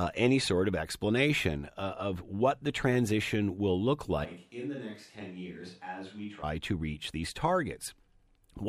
uh, any sort of explanation uh, of what the transition will look like in the next 10 years as we try to reach these targets. What